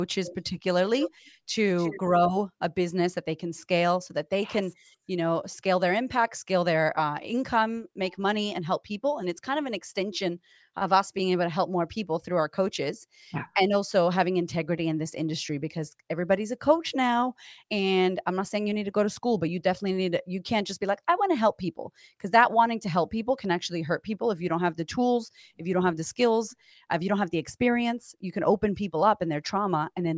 coaches particularly to grow a business that they can scale so that they yes. can, you know, scale their impact, scale their uh, income, make money, and help people. And it's kind of an extension of us being able to help more people through our coaches yeah. and also having integrity in this industry because everybody's a coach now. And I'm not saying you need to go to school, but you definitely need to, you can't just be like, I want to help people because that wanting to help people can actually hurt people if you don't have the tools tools, if you don't have the skills, if you don't have the experience, you can open people up in their trauma and then